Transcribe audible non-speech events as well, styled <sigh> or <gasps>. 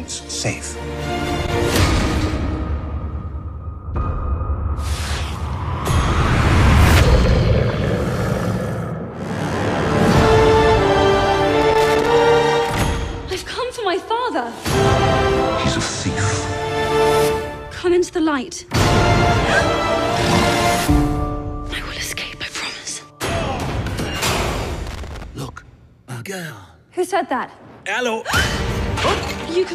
means safe. She's a thief. Come into the light. I will escape, I promise. Look, a girl. Who said that? Hello. oh. <gasps> you can